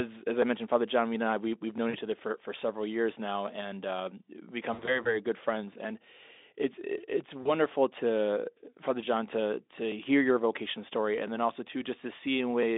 as as I mentioned, Father John, we and I we, have known each other for, for several years now and uh, become very very good friends. And it's it's wonderful to Father John to to hear your vocation story, and then also too just to see in way